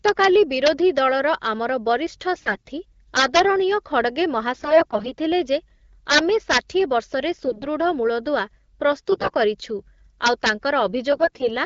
ଗତକାଲି ବିରୋଧୀ ଦଳର ଆମର ବରିଷ୍ଠ ସାଥୀ ଆଦରଣୀୟ ଖଡ଼ଗେ ମହାଶୟ କହିଥିଲେ ଯେ, ଆମେ ଷାଠିଏ ବର୍ଷରେ ସୁଦୃଢ଼ ମୂଳଦୁଆ ପ୍ରସ୍ତୁତ କରିଛୁ । ଆଉ ତାଙ୍କର ଅଭିଯୋଗ ଥିଲା